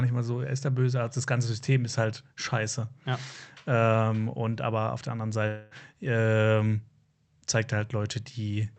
nicht mal so, er ist der Böse, also das ganze System ist halt scheiße. Ja. Ähm, und aber auf der anderen Seite ähm, zeigt er halt Leute, die